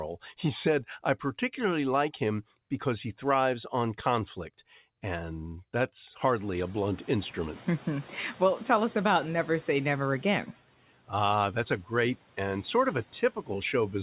He said, I particularly like him because he thrives on conflict. And that's hardly a blunt instrument. well, tell us about Never Say Never Again. Ah, uh, that's a great and sort of a typical show